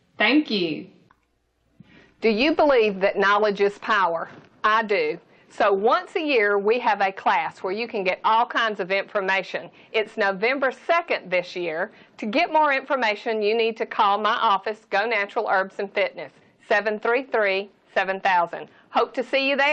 Thank you. Do you believe that knowledge is power? I do. So once a year, we have a class where you can get all kinds of information. It's November 2nd this year, to get more information, you need to call my office, Go Natural Herbs and Fitness, 733 7000. Hope to see you